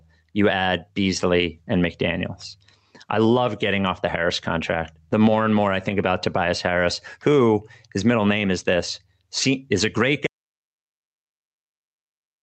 you add Beasley and McDaniels. I love getting off the Harris contract. The more and more I think about Tobias Harris, who his middle name is this, is a great